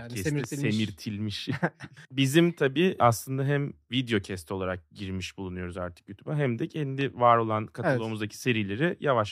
Podcast'te yani. Semirtilmiş. semirtilmiş. Bizim tabii aslında hem video kest olarak girmiş bulunuyoruz artık YouTube'a hem de kendi var olan kataloğumuzdaki evet. serileri yavaş